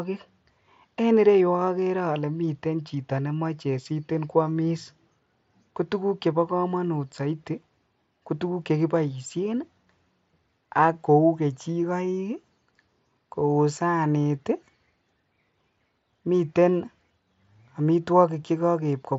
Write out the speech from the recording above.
En ireyu agere ale miten chito nemache sitin kwomis. Kotuguk chebo kamanut saiti ko tuguk che kiboisien ak kou kechikoik, kou sanit, miten amitwogik che kakeib